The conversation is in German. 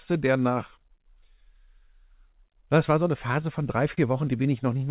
der nach das war so eine Phase von drei, vier Wochen, die bin ich noch nicht